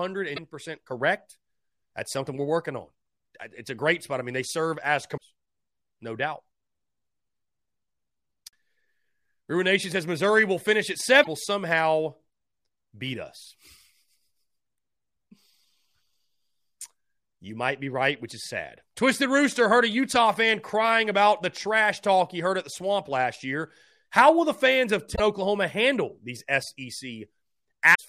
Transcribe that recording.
110% correct. That's something we're working on. It's a great spot. I mean, they serve as commercials, no doubt. Bruin Nation says Missouri will finish at seven will somehow beat us. You might be right, which is sad. Twisted Rooster heard a Utah fan crying about the trash talk he heard at the swamp last year. How will the fans of Oklahoma handle these SEC atmospheres?